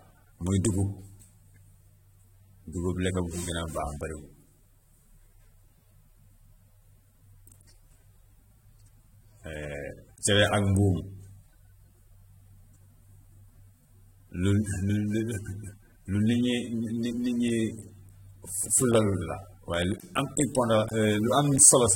muy dugub, dugub lekk bu ko gën a baax bariwul. cere ak mbuum lu lu lu nit ñi ni nit ñi fu- fu- fulalut la waaye lu am importa lu am solo si